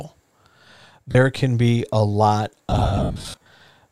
There can be a lot of